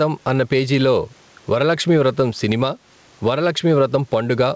అన్న పేజీలో వరలక్ష్మీ వ్రతం సినిమా వరలక్ష్మీ వ్రతం పండుగ